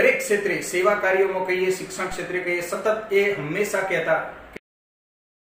દરેક ક્ષેત્રે સેવા કાર્યોમાં કહીએ શિક્ષણ ક્ષેત્રે કહીએ સતત એ હંમેશા કહેતા